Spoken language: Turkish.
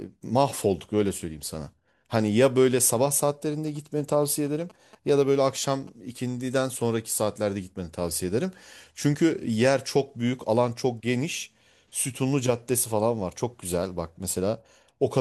mahvolduk öyle söyleyeyim sana. Hani ya böyle sabah saatlerinde gitmeni tavsiye ederim ya da böyle akşam ikindiden sonraki saatlerde gitmeni tavsiye ederim. Çünkü yer çok büyük, alan çok geniş. Sütunlu Caddesi falan var. Çok güzel bak mesela. O